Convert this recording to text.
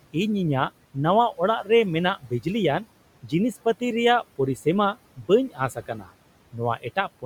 ᱤᱧ ᱤᱧᱟᱹᱜ ᱱᱟᱣᱟ ᱚᱲᱟᱜ ᱨᱮ ᱢᱮᱱᱟᱜ ᱵᱤᱡᱽᱞᱤᱭᱟᱱ ᱡᱤᱱᱤᱥ ᱯᱟᱹᱛᱤ ᱨᱮᱭᱟᱜ ᱯᱚᱨᱤᱥᱢᱟᱹ ᱵᱟᱹᱧ ᱟᱸᱥ ᱟᱠᱟᱱᱟᱼ ᱱᱚᱶᱟ ᱮᱴᱟᱜ